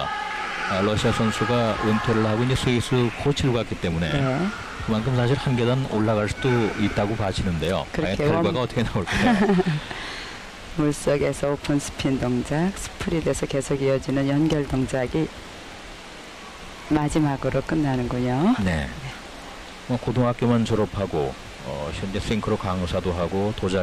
아, 러시아 선수가 은퇴를 하고 이제 스위스 코치를 갔기 때문에 네. 그만큼 사실 한 계단 올라갈 수도 있다고 봐지는데요. 과연 결과가 원... 어떻게 나올까요? 물속에서 오픈 스핀 동작, 스프릿에서 계속 이어지는 연결 동작이 마지막으로 끝나는군요. 네. 뭐 고등학교만 졸업하고 어, 현재 싱크로 강사도 하고 도자기